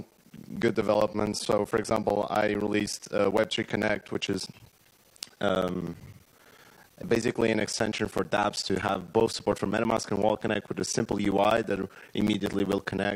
good developments. So for example, I released uh, Web3 Connect, which is um, basically an extension for dApps to have both support for MetaMask and Wallet Connect with a simple UI that immediately will connect.